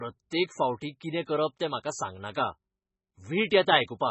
प्रत्येक फावटी कितें करप तें म्हाका सांगनाका. वीट येता आयकूपाक.